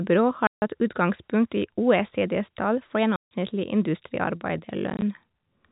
har tatt utgangspunkt i OECDs tall for gjennomsnittlig industriarbeiderlønn.